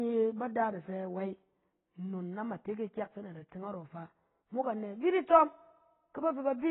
nye bada da fɛ wey, nnon na matek e kyɛk fɛ na na da tse narɔ ifa, mok anɛ? Vit itsɔm. Ke ba fɛ ba bi